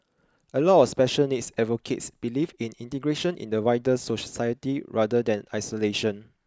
a lot of special needs advocates believe in integration in the wider society rather than isolation